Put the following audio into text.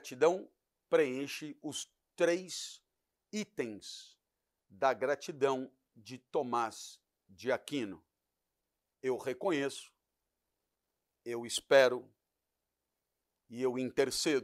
gratidão preenche os três itens da gratidão de Tomás de Aquino. Eu reconheço, eu espero e eu intercedo.